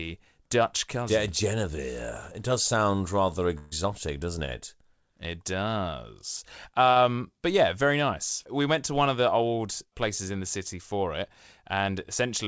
Dutch cousin. Yeah, Genevieve. It does sound rather exotic, doesn't it? It does. Um, but yeah, very nice. We went to one of the old places in the city for it, and essentially